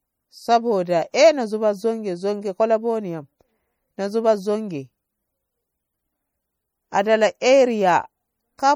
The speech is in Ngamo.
saboda ena zuba zonge zonge kolaboni yam na zuba zonge a dala eriya kaf